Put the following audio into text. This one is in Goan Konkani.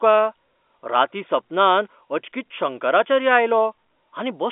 तुका, रातीं सपनांत अचकीत शंकराचार्य आयलो आनी